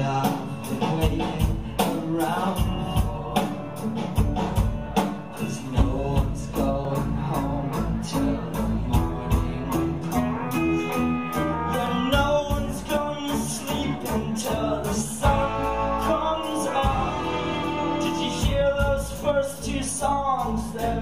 two songs that